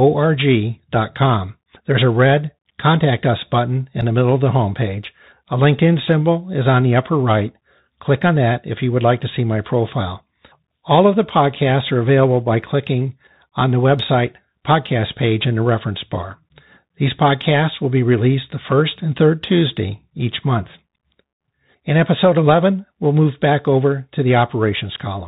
bcforg.com. There's a red Contact Us button in the middle of the homepage. A LinkedIn symbol is on the upper right, Click on that if you would like to see my profile. All of the podcasts are available by clicking on the website podcast page in the reference bar. These podcasts will be released the first and third Tuesday each month. In episode 11, we'll move back over to the operations column.